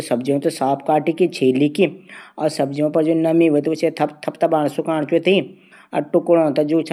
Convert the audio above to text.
दूध शहद चीनी का डलद। फिर यूं सबथे आपस मा मिलैकी बराबर फिर जब मुलायम ह्वे जालू फिर